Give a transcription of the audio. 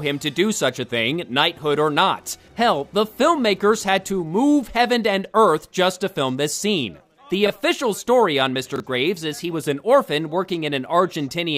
him to do such a thing, knighthood or not. Hell, the filmmakers had to move heaven and earth just to film this scene. The official story on Mr. Graves is he was an orphan working in an Argentinian